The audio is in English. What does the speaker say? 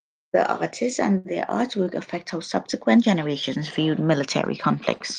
The artists and their artwork affect how subsequent generations view military conflicts.